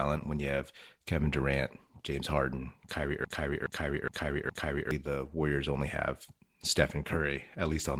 talent when you have Kevin Durant, James Harden, Kyrie the Warriors only have Stephen Curry, at least on